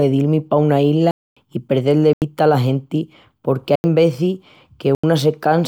de dil-mi pa una isla i perdel de vista ala genti porque ainvezis que una se cansa